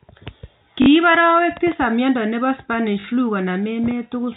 Kiip arawek tisap miondo nebo spanish flu konam emet tugul